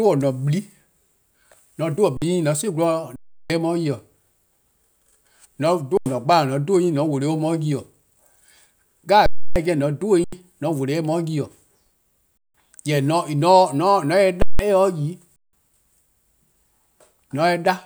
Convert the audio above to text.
'dhu-dih :an-a'a: 'blii:, :mor 'dhu-dih :an-a'a: :blii: 'nyne, :mor 'si :gwlor 'dih eh mu 'de :yi. :mor :on 'dhu-dih :an gbalor, :mor :on 'dhu-dih or 'nyne :mor :or wele-or or mu 'de :yi. :bee 'jeh :ne :daa :mor :on 'dhu-dih-eh 'nyni :mor :on wele-eh eh mu 'de :yi. :mor :on se-eh 'da :eh :se 'de yi-', :mor :on se-eh 'da